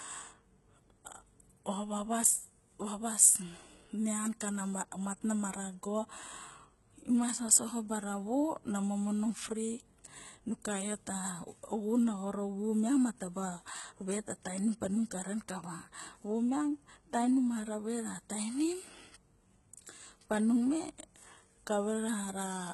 ovavas biam ka mat na marago mas osoxo bara vu na movenong fri nu kaiot xun vu miang moxo vete tainim karen kava nu om ating mon ka vu.